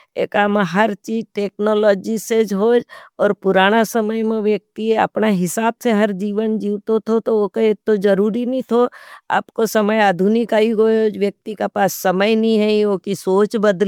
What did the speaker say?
एका मा हर चीज टेकनोलोजीक से जोज और पुराना समय में वेक्ति ये अपना हिसाप से हर जीवन जीवतो थो तो वोके इतनो जरूरी नहीं थो। आज को समय अधुनिक है, वेक्ति का पास समय नहीं है वोकी सोच बदली